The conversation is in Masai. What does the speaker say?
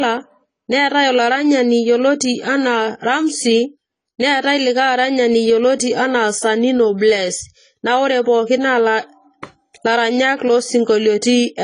neetay olaranyani yioloti anaa Ramsi neetay likay aranyani yioloti anaa Sanino bless naa ore pookin naa ilaranyak loosinkolioti